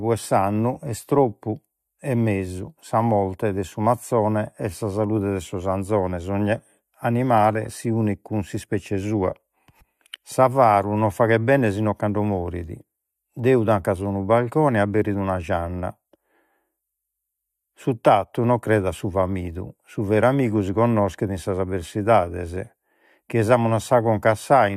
ad s'annu est toppu e mesu. Sa morte de su mazzone est sa salude de sos anzones animale si unit cun s'ispecie sua, s'avaru non faghet bene si non cando morit. Deus tancat unu balcone et aberit una gianna, su tattu non creet ad su famidu, su veru amigu si connoschet in sas avversidades, chie sa conca a s'ainu,